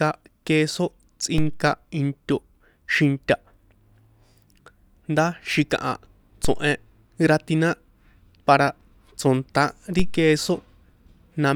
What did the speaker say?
queso into xinta ndá xi̱kaha tso̱hen gratinar para tso̱ntá ri queso na